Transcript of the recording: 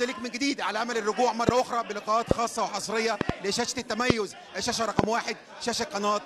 ليك من جديد على امل الرجوع مره اخرى بلقاءات خاصه وحصريه لشاشه التميز الشاشه رقم واحد شاشه قناه